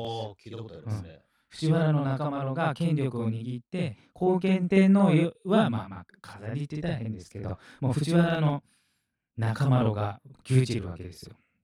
よ聞いたことありますね、うん、藤原の中丸が権力を握って後見天皇はまあまあ飾りって言ったら変ですけどもう藤原の中丸が牛耳るわけですよ。